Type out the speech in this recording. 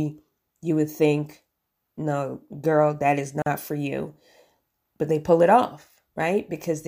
you would think, no, girl, that is not for you. But they pull it off, right? Because